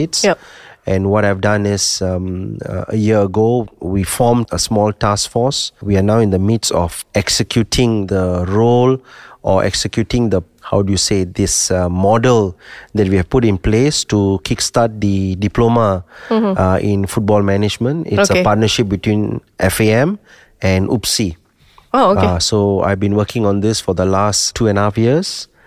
States. Yep. And what I've done is um, uh, a year ago, we formed a small task force. We are now in the midst of executing the role or executing the how do you say this uh, model that we have put in place to kickstart the diploma mm-hmm. uh, in football management. It's okay. a partnership between FAM and UPSI. Oh, okay. Uh, so I've been working on this for the last two and a half years